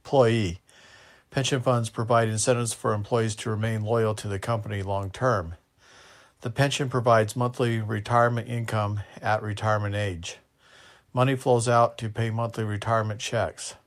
employee. Pension funds provide incentives for employees to remain loyal to the company long term. The pension provides monthly retirement income at retirement age. Money flows out to pay monthly retirement checks.